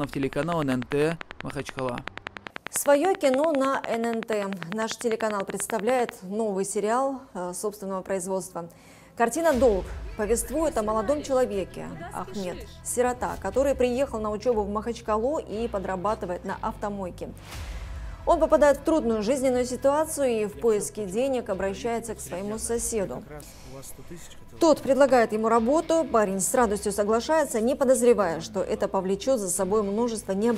телеканал ННТ, Махачкала. Свое кино на ННТ. Наш телеканал представляет новый сериал э, собственного производства. Картина «Долг» повествует о молодом человеке, Ахмед, сирота, который приехал на учебу в Махачкалу и подрабатывает на автомойке. Он попадает в трудную жизненную ситуацию и в поиске денег обращается к своему соседу. Тот предлагает ему работу, парень с радостью соглашается, не подозревая, что это повлечет за собой множество